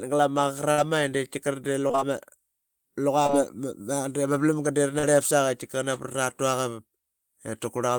galama qaqaet ra mai de tika ra de luqa ma. ma qa de ama valmga de ra narlip saqa. qa navarara tuaqavap i ranarlip ta qurlaqa